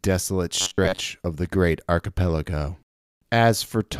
desolate stretch of the great archipelago. As